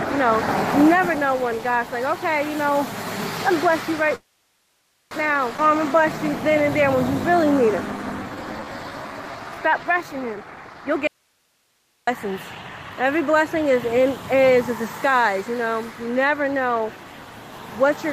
you know, you never know when God's like, okay, you know, I'm bless you right now, or I'm gonna bless you then and there when you really need Him. Stop rushing Him. You'll get blessings. Every blessing is in is a disguise, you know. You never know what you're